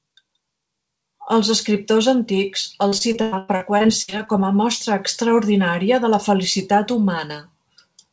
Els escriptors antics el citen amb freqüència com a mostra extraordinària de la felicitat humana.